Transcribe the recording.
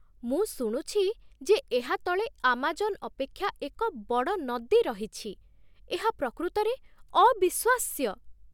ମୁଁ ଶୁଣୁଛି ଯେ ଏହା ତଳେ ଆମାଜନ ଅପେଷା ଏକ ବଡ଼ ନଦୀ ରହିଛି। ଏହା ପ୍ରକୃତରେ ଅବିଶ୍ଵାସ୍ୟ!